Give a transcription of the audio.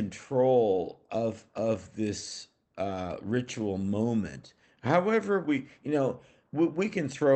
control of of this uh, ritual moment. However, we you know we, we can throw